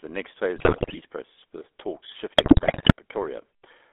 the next phase of the peace process with talks shifting back to Pretoria.